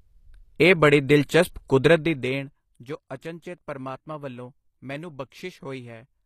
ਇਹ ਬੜੀ ਦਿਲਚਸਪ ਕੁਦਰਤ ਦੀ ਦੇਣ ਜੋ ਅਚਨਚੇਤ ਪਰਮਾਤਮਾ ਵੱਲੋਂ ਮੈਨੂੰ ਬਖਸ਼ਿਸ਼ ਹੋਈ ਹੈ,